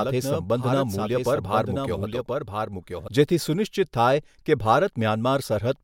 સંલગ્ન ભારત સાથે સંબંધના મૂલ્ય પર ભાર મૂક્યો હતો, જેથી સુનિશ્ચિત થાય કે ભારત મ્યાન્માર સરહદ